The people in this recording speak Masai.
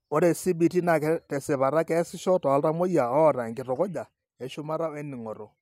Ore CBT naa tesipata keesisho tooltamuoyia oota enkitukuja eshumata oening'oto.